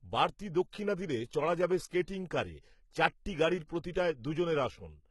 বাড়তি দক্ষিণা দিলে চড়া যাবে স্কেটিং কারে, চারটে গাড়ির প্রতিটায় দুজনের আসন